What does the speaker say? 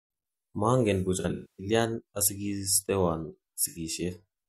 Mongen buch ole kilyan osikistewon sikisyet